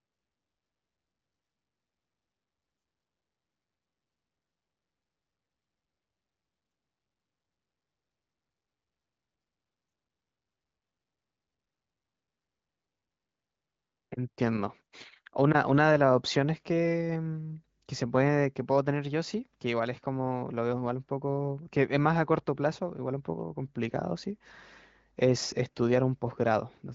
entiendo. Una, una de las opciones que, mm, que se puede, que puedo tener yo sí, que igual es como, lo veo igual un poco, que es más a corto plazo, igual un poco complicado, sí, es estudiar un posgrado. No